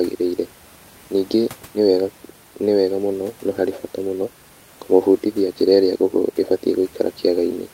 yagĩrĩire. Ningĩ nĩ wega mũno na harĩ bata mũno kũmũbundithia njĩra ĩrĩa ngũkũ ĩbatiĩ gũikara kĩaga-inĩ